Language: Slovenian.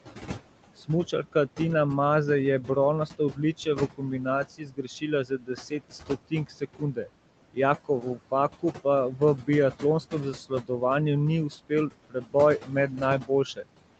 Smučarka Tina Maze je bronasto odličje v kombinaciji zgrešila za deset stotink sekunde, Jakovu Faku pa v biatlonskem zasledovanju ni uspel preboj med najboljše.